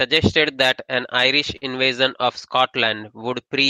suggested that an Irish invasion of Scotland would